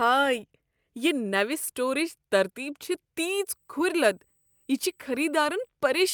ہاے! یہ نٔو سٹورٕچ ترتیب چھےٚ تیٖژ کھرۍلد۔ یہ چھ خریدارن پریشٲنی